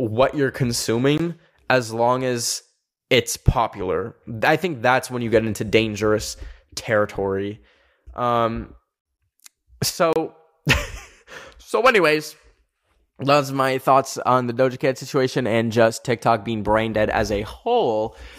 what you're consuming as long as it's popular. I think that's when you get into dangerous territory. Um so so anyways, that's my thoughts on the Doja Cat situation and just TikTok being brain dead as a whole.